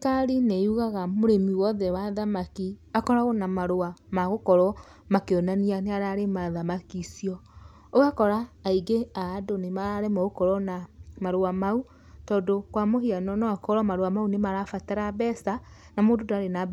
Thirikari nĩyugaga mũrĩmi wothe wa thamaki akoragwo na marũa ma gũkorwo makĩonania nĩ ararĩma thamaki icio. Ũgakora aingĩ a andũ nĩmararemwo gũkorwo na marũa mau tondũ kwa mũhiano no akorwo marũa mau nĩmarabatara mbeca, na mũndũ ndarĩ na